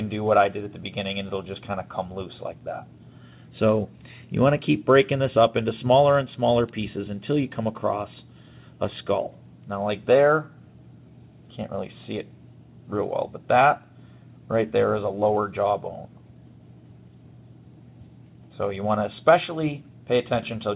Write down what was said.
do what I did at the beginning, and it'll just kind of come loose like that. So you want to keep breaking this up into smaller and smaller pieces until you come across a skull. Now, like there, can't really see it real well, but that right there is a lower jawbone. So you want to especially pay attention to